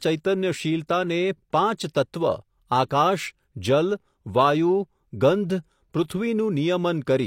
ચૈતન્યશીલતાને પાંચતત્વ આકાશ, જલ, વાયુ, ગંધ, પૃથ્વીનું નિયમન કરી.